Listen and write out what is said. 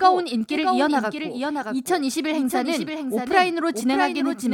뜨거운 인기를 이어나갔고 2021 행사는 오프라인으로